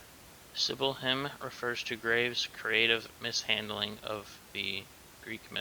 Sibylle Him refers to Graves' creative mishandling of the Greek